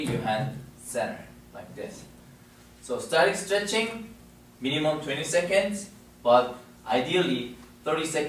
your hand center, like this. So starting stretching, minimum 20 seconds, but ideally 30